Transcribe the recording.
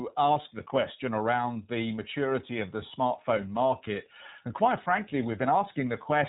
ask the question around the maturity of the smartphone market. And quite frankly, we've been asking the